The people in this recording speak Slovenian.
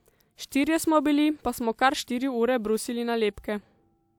Štirje smo bili, pa smo kar štiri ure brusili nalepke.